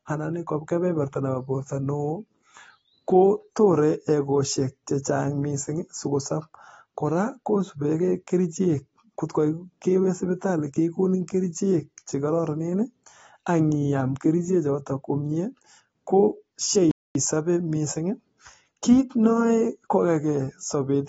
koraa kosubekei kerichek kotkoo kewee sipitali kekonin kerichek ko isabee eng kasarta nee nwach kiit neae kokakee sabet